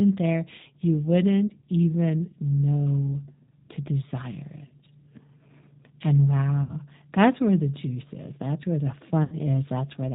there, you wouldn't even know to desire it. And wow, that's where the juice is. That's where the fun is. That's where